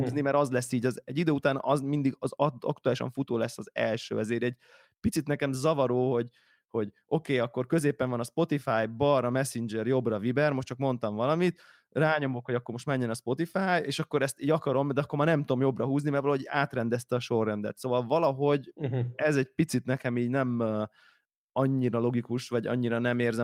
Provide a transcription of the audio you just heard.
húzni, mert az lesz így, az, egy idő után az mindig az aktuálisan futó lesz az első, ezért egy picit nekem zavaró, hogy, hogy oké, okay, akkor középen van a Spotify, balra Messenger, jobbra Viber, most csak mondtam valamit, rányomok, hogy akkor most menjen a Spotify, és akkor ezt így akarom, de akkor már nem tudom jobbra húzni, mert valahogy átrendezte a sorrendet. Szóval valahogy uh-huh. ez egy picit nekem így nem annyira logikus, vagy annyira nem érzem,